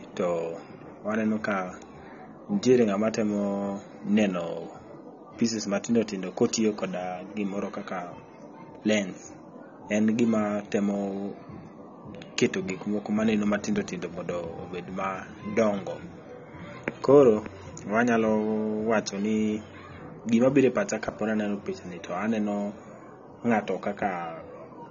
to waneno ka ntiere ng'ama temo neno pieces matindo tindo kotiyo koda gimoro kaka lens. En gima temo keto gikmoko ma neno matindo tindo mondo obed madongo. Koro wanyalo wacho ni gima bire pacha kapona neno picha ni to aneno ng'ato kaka